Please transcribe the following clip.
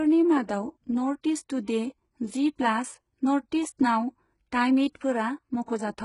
मादाव North East Today, G Plus, North East Now, time एइटफोरा मख'जाथाव।